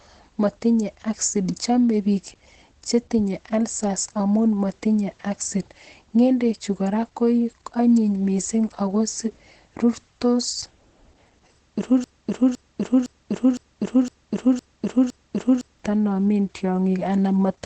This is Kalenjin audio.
matinye acid chome piik chetinye alcers amun matinye acid, ng'gendek chu ko anyiny mising Ako rurtos komatanomei tiongik anan